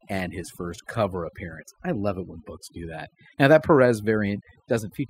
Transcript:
and his first cover appearance. I love it when books do that. Now, that Perez variant doesn't feature